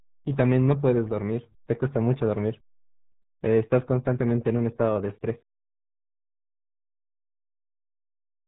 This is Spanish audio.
y también no puedes dormir, te cuesta mucho dormir. Eh, estás constantemente en un estado de estrés.